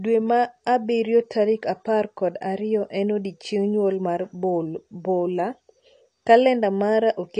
Dwe mar abirio tarik apar kod ariyo en odiechieng' nyuol mar Bola, kalenda mara oket